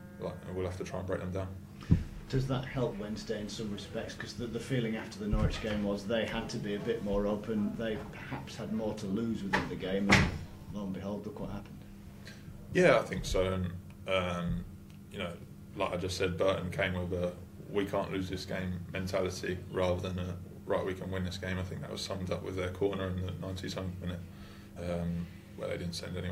we'll have to try and break them down. Does that help Wednesday in some respects? Because the, the feeling after the Norwich game was they had to be a bit more open. They perhaps had more to lose within the game, and lo and behold, look what happened. Yeah, I think so. And um, you know, like I just said, Burton came with a "we can't lose this game" mentality rather than a "right, we can win this game." I think that was summed up with their corner in the 90th minute, um, where they didn't send anyone